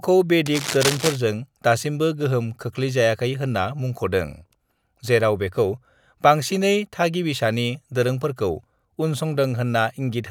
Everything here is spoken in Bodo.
बेदिक दोरोंफोरजों दासिमबो गोहोम खोख्लैजायाखै होन्ना मुंख'दों, जेराव बेखौ बांसिनै थागिबिसानि दोरोंफोरखौ उनसंदों होन्ना इंगित